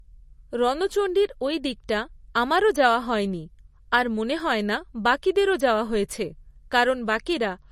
রণচণ্ডীর ওই দিকটা আমারও যাওয়া হয়নি, আর মনে হয় না বাকিদেরও যাওয়া হয়েছে, কারণ বাকিরা